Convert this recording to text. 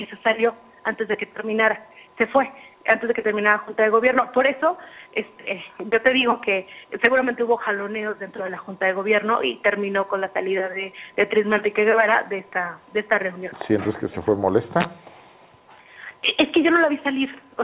se salió antes de que terminara, se fue antes de que terminara la Junta de Gobierno. Por eso, este, yo te digo que seguramente hubo jaloneos dentro de la Junta de Gobierno y terminó con la salida de, de Manrique Guevara de esta, de esta reunión. ¿Sientes que se fue molesta? Es que yo no la vi salir. O